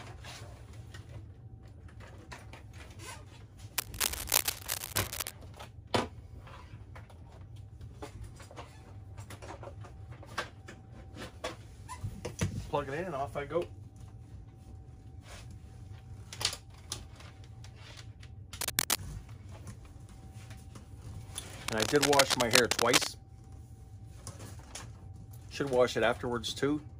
plug it in and off I go. And I did wash my hair twice. Should wash it afterwards too,